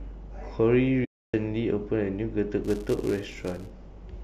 Kory recently opened A New Getuk Getuk Restaurant